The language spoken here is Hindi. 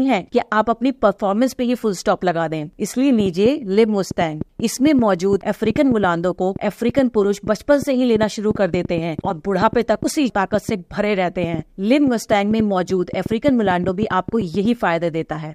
है कि आप अपनी परफॉर्मेंस पे ही फुल स्टॉप लगा दें इसलिए लीजिए लिब मुस्तैंग इसमें मौजूद अफ्रीकन मुलांदो को अफ्रीकन पुरुष बचपन से ही लेना शुरू कर देते हैं और बुढ़ापे तक उसी ताकत से भरे रहते हैं लिम मुस्टैंग में मौजूद अफ्रीकन मुलांडो भी आपको यही फायदा देता है